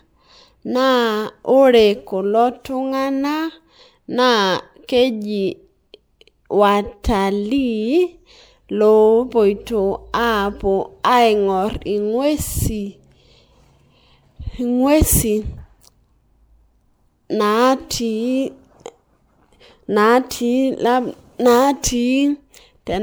naa ore kulo tung'anak, naa keji watalii, loopoito apuo aing'or ing'uesi, natii, natii